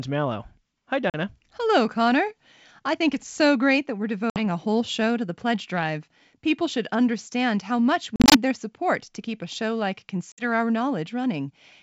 Mallow. Hi, Dinah. Hello, Connor. I think it's so great that we're devoting a whole show to the pledge drive. People should understand how much we need their support to keep a show like Consider Our Knowledge running.